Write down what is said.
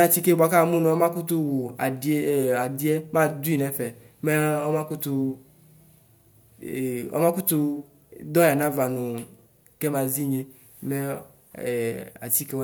atike buakamu nu oma kutu wu adiadiɛ maduɩ nɛfɛ mɛ ɔmakatʋ ɔmakutu dɔyanava nu kɛmazinye mɛ atike